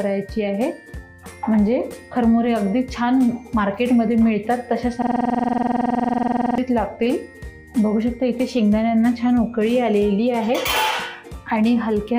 करायची आहे म्हणजे खरमुरे अगदी छान मार्केटमध्ये मिळतात तशासारखे कुरकुरीत लागतील बघू शकता इथे शेंगदाण्यांना छान उकळी आलेली आहे आणि हलक्या